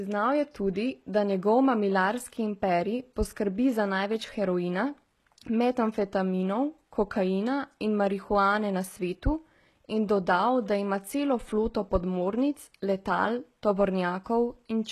Priznal je tudi, da njegov mamilarski imperij poskrbi za največ heroina, metamfetaminov, kokaina in marihuane na svetu, in dodal, da ima celo floto podmornic, letal, tovornjakov in